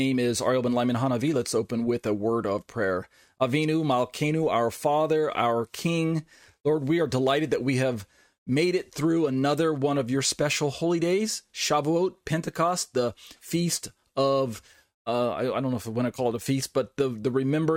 name is Ariel Ben Lyman HaNaviy. Let's open with a word of prayer. Avinu Malkenu, our Father, our King. Lord, we are delighted that we have made it through another one of your special holy days, Shavuot, Pentecost, the feast of, uh, I, I, don't know if I want to call it a feast, but the, the remembering